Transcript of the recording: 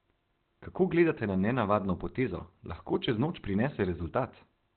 Kako gledate na nenavadno potezo, lahko čez noč prinese rezultat?